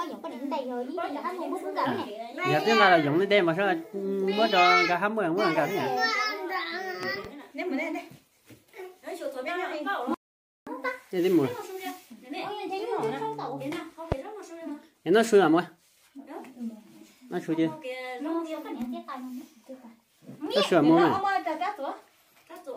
bao dụng có những đầy rồi nhưng mà hắn muốn muốn cỡ này giờ tiếng là dụng cái đem mà sao mới cho cả hắn muốn muốn cỡ này nếu mà đây đây nói chuyện thôi biết không chơi đi mùa nó xui à mua nó xui chưa nó xui à, mua mà 他做，他做，